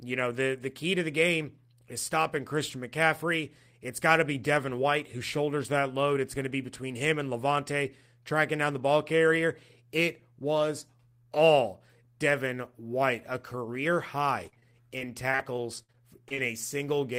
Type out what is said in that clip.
you know, the, the key to the game is stopping Christian McCaffrey. It's got to be Devin White who shoulders that load. It's going to be between him and Lavonte tracking down the ball carrier. It was all Devin White, a career high in tackles in a single